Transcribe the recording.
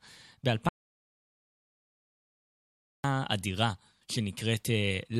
הוצאה אדירה. שנקראת uh,